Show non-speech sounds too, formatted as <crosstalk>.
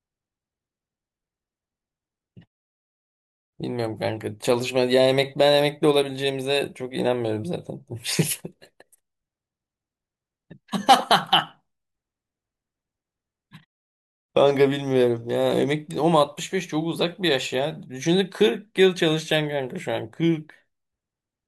Bilmiyorum kanka. Çalışma ya emek ben emekli olabileceğimize çok inanmıyorum zaten. <laughs> Kanka bilmiyorum ya. Emekli ama 65 çok uzak bir yaş ya. Düşünsene 40 yıl çalışacaksın kanka şu an. 40.